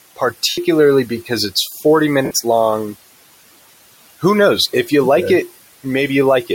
particularly because it's 40 minutes long. Who knows? If you like it, maybe you like